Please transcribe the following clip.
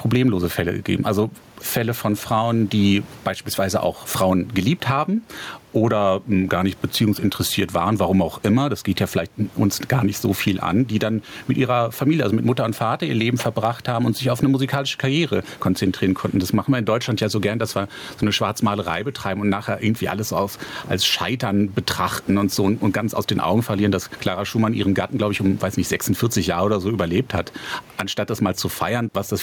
problemlose Fälle gegeben. Also Fälle von Frauen, die beispielsweise auch Frauen geliebt haben oder hm, gar nicht beziehungsinteressiert waren, warum auch immer, das geht ja vielleicht uns gar nicht so viel an, die dann mit ihrer Familie, also mit Mutter und Vater ihr Leben verbracht haben und sich auf eine musikalische Karriere konzentrieren konnten. Das machen wir in Deutschland ja so gern, dass wir so eine Schwarzmalerei betreiben und nachher irgendwie alles aus, als Scheitern betrachten und so und, und ganz aus den Augen verlieren, dass Clara Schumann ihren Gatten, glaube ich, um, weiß nicht, 46 Jahre oder so überlebt hat. Anstatt das mal zu feiern, was das